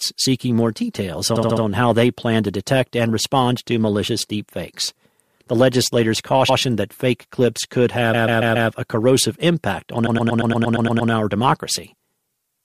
seeking more details on how they plan to detect and respond to malicious deepfakes. The legislators cautioned that fake clips could have a corrosive impact on our democracy.